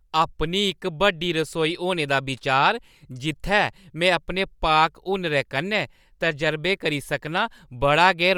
अपनी इक बड्डी रसोई होने दा बिचार, जित्थै में अपने पाक-हुनरै कन्नै तजरबे करी सकनां, बड़ा गै